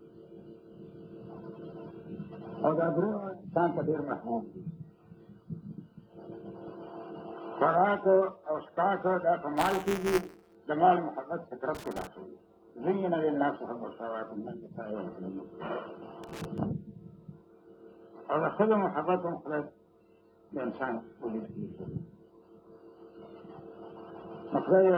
او دا درې انسان ته ډېر محموم دي خوراک او څښاک دا په مال کې دي د مال محبت فطرت کو داخل دي زين للناس حب الشهوات من النساء والبنين الرسول محبتهم خلاص الإنسان وجد في الجنة مقدار